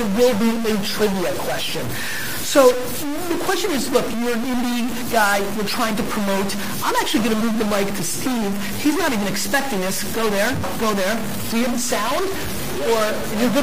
will be a trivia question. So the question is look, you're an indie guy, you're trying to promote. I'm actually gonna move the mic to Steve. He's not even expecting this. Go there, go there. Do you have the sound? Yeah, or yeah, you're good